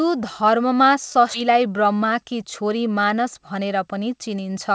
धर्ममा षष्ठीदेवीलाई ब्रह्माकी छोरी मानस भनेर पनि चिनिन्छ।